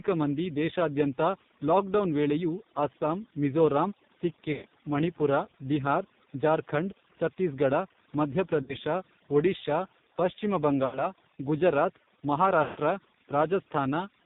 ಮಂದಿ ದೇಶಾದ್ಯಂತ lockdown ವೇಳೆಯೂ ಅಸ್ಸಾಂ, ಮಿಝೋರಾಂ, ಸಿಕ್ಕಿಂ, ಮಣಿಪುರ, ಬಿಹಾರ್, ಜಾರ್ಖಂಡ್, ಛತ್ತೀಸ್ ಗಢ, ಮಧ್ಯಪ್ರದೇಶ, ಒಡಿಶಾ, ಪಶ್ಚಿಮಬಂಗಾಳ, ಗುಜರಾತ್, ಮಹಾರಾಷ್ಟ್ರ, ರಾಜಸ್ಥಾನ,